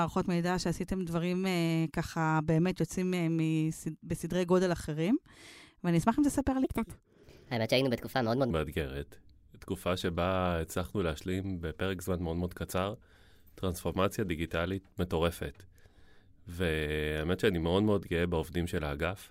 במערכות מידע שעשיתם דברים ככה באמת יוצאים מסד... בסדרי גודל אחרים, ואני אשמח אם תספר לי קצת. האמת שהיינו בתקופה מאוד מאוד מאתגרת. תקופה שבה הצלחנו להשלים בפרק זמן מאוד מאוד קצר טרנספורמציה דיגיטלית מטורפת. והאמת שאני מאוד מאוד גאה בעובדים של האגף,